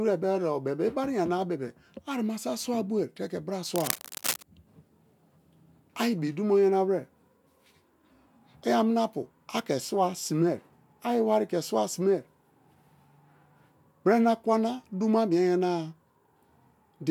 were bo̱ e̱re̱bo bebe-e ibara yana-a be̱be̱-e̱ arima so̱ asua bue te̱ ke̱ bra swai, i̱ ibi dumo yanawere iyamina-apu ake̱ suwa simoi, be̱re̱ na akwa na dumo amie yana-a